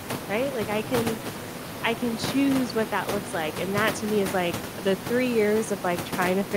right? Like, I can I can choose what that looks like. And that to me is like the three years of like trying to